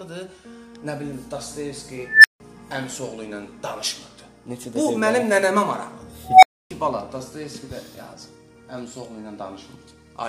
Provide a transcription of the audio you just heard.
nə bilim Dostoyevski əmisi oğlu ilə danışmırdı. Neçə dəfə? Bu mənim nənəmə maraqlıdır. ki bala Dostoyevski də yazıb, əmisi oğlu ilə danışmırdı.